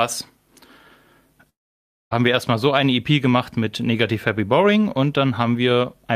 Bass. haben wir erstmal so eine EP gemacht mit Negative Happy Boring und dann haben wir